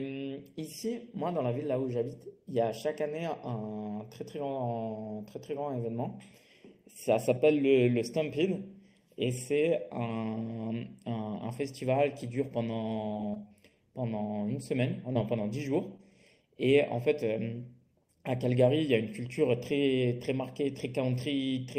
hum, ici, moi, dans la ville là où j'habite, il y a chaque année un très très grand, très très grand événement. Ça s'appelle le, le Stampede et c'est un, un, un festival qui dure pendant, pendant une semaine, oh non, pendant dix jours. Et en fait, euh, à Calgary, il y a une culture très très marquée, très country, très